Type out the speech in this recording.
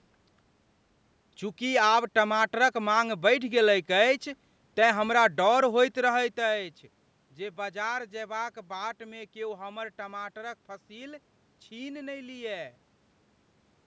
चूँकि आब टमाटरक माँग बढ़ि गेलैक अछि, तेँ हमरा डर होइत रहैत अछि जे बजार जयबाक बाटमे क्यौ हमर टमाटरक फसिल छीनि ने लिअय।